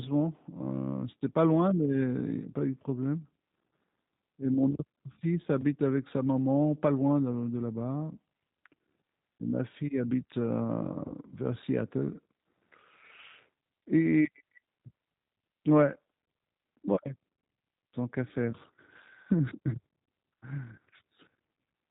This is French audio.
heureusement, euh, c'était pas loin, mais il n'y a pas eu de problème. Et mon autre fils habite avec sa maman, pas loin de, de là-bas. Et ma fille habite euh, vers Seattle. Et ouais, ouais, tant qu'à faire.